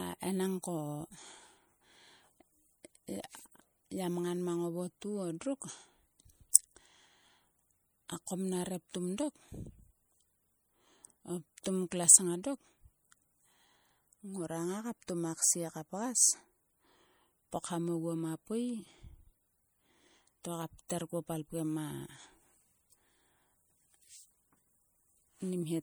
Va enangko ya mngan mang o votu o druk. A kom nare ptum dok. O ptum kles nga dok. Ngora ngai ka ptum a ksie ka pgas. pokham ogua ma pui. To ka pter kuo palpgem a ni mhe